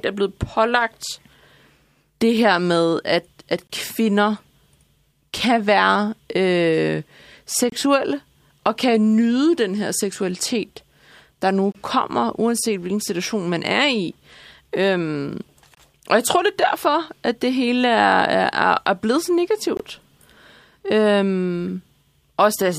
er blevet pålagt det her med, at, at kvinder kan være øh, seksuelle og kan nyde den her seksualitet, der nu kommer, uanset hvilken situation man er i. Øh, og jeg tror, det er derfor, at det hele er, er, er blevet så negativt. Øhm, også da